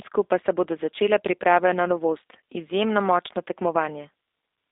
Minsku pa se bodo začele priprave na novost, izjemno močno tekmovanje.